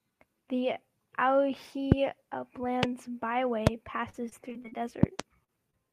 The Owyhee Uplands Byway passes through the desert.